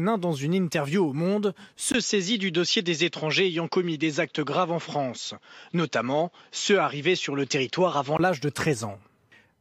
dans une interview au Monde, se saisit du dossier des étrangers ayant commis des actes graves en France, notamment ceux arrivés sur le territoire avant l'âge de 13 ans.